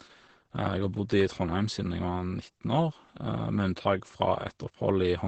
Jeg har bodd i Trondheim siden jeg var nitten år, med unntak fra et opphold i